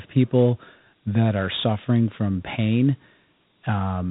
of people that are suffering from pain. Um,